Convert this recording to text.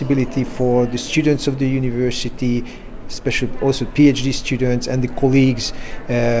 possibility for the students of the university especially also PhD students and the colleagues uh,